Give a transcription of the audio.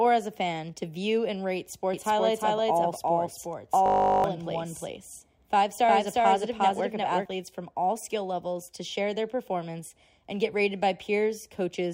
or as a fan to view and rate sports highlights of all sports, all one place. Five Star is a positive network of athletes from all skill levels to share their performance and get rated by peers, coaches,